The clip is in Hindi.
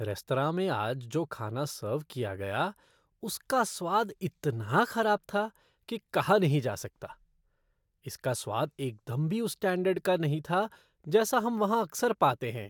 रेस्तरां में आज जो खाना सर्व किया गया उसका स्वाद इतना खराब था कि कहा नहीं जा सकता। इसका स्वाद एकदम भी उस स्टैंडर्ड का नहीं था जैसा हम वहाँ अक्सर पाते हैं।